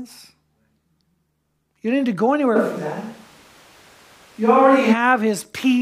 You don't need to go anywhere for that. You already have his